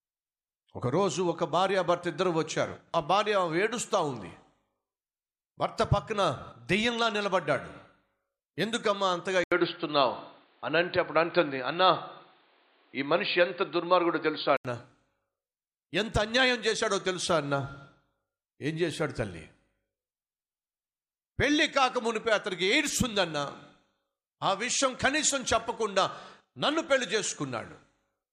ఒకరోజు ఒక భార్య భర్త ఇద్దరు వచ్చారు ఆ భార్య ఏడుస్తూ ఉంది భర్త పక్కన దెయ్యంలా నిలబడ్డాడు ఎందుకమ్మా అంతగా ఏడుస్తున్నావు అని అంటే అప్పుడు అంటుంది అన్నా ఈ మనిషి ఎంత దుర్మార్గుడు తెలుసా అన్న ఎంత అన్యాయం చేశాడో తెలుసా అన్న ఏం చేశాడు తల్లి పెళ్ళి కాక మునిపే అతనికి ఏడుస్తుందన్న ఆ విషయం కనీసం చెప్పకుండా నన్ను పెళ్లి చేసుకున్నాడు